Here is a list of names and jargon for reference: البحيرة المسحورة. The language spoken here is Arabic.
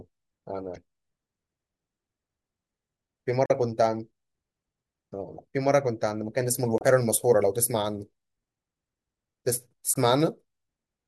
انا في مره كنت اه في مرة كنت عند مكان اسمه البحيرة المسحورة لو تسمع عنه تس- تسمع عنه